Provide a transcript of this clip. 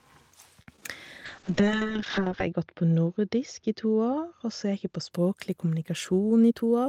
Og der har jeg gått på nordisk i to år, og så gikk jeg på språklig kommunikasjon i to